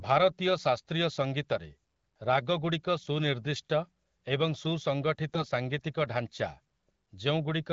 ଭାରତୀୟ ଶାସ୍ତ୍ରୀୟ ସଂଗୀତରେ, ରାଗଗୁଡ଼ିକ ସୁନିର୍ଦ୍ଦିଷ୍ଟ ଏବଂ ସୁସଂଗଠିତ ସାଙ୍ଗୀତିକ ଢାଞ୍ଚା, ଯେଉଁଗୁଡ଼ିକର